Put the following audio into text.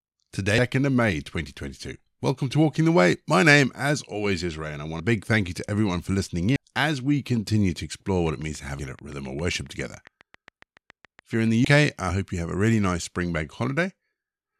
Today 2nd of May 2022. Welcome to Walking the Way. My name, as always, is Ray, and I want big thank you to everyone for listening in as we continue to explore what it means to have regular rhythm of worship together. If you're in the UK, I hope you have a really nice spring break holiday.